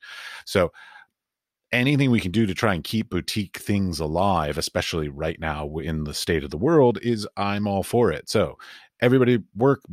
So anything we can do to try and keep boutique things alive, especially right now in the state of the world, is I'm all for it. So everybody work